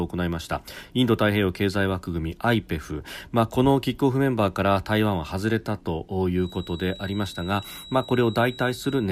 を行いましたインド太平洋経済枠組み IPEF、まあ、このキックオフメンバーから台湾は外れたということでありましたが、まあ、これを代替する